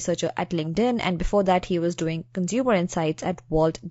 researcher at LinkedIn, and before that, he was doing consumer insights at Walt